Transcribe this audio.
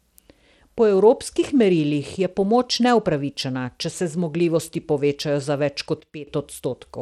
Po evropskih merilih je pomoč neupravičena, če se zmogljivosti povečajo za več kot pet odstotkov.